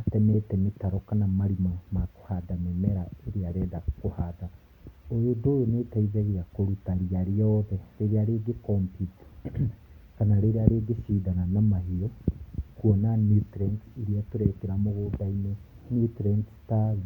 atemete mĩtaro, kana marima makũhanda mĩmera ĩrĩa arenda kũhanda, ũyũ ũndũ ũyũ nĩ ũteithagia kũruta ria rĩothe rĩrĩa rĩngĩ compete [çs] kana rĩrĩa rĩngĩcindana na mahiũ, kuona nutrients iria tũrekĩra mũgũnda-inĩ nutrients ta